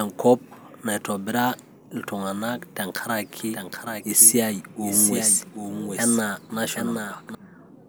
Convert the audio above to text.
enkop naitobirra iltung'anak tenkaraki esiai oo ng'uesi enaa National park,